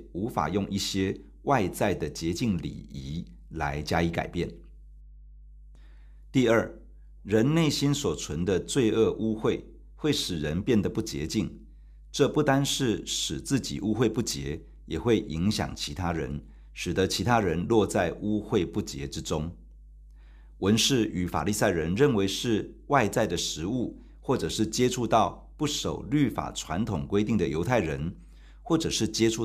无法用一些外在的洁净礼仪来加以改变。第二，人内心所存的罪恶污秽，会使人变得不洁净。这不单是使自己污秽不洁，也会影响其他人，使得其他人落在污秽不洁之中。文士与法利赛人认为是外在的食物，或者是接触到。不守律法传统规定的犹太人，或者是接触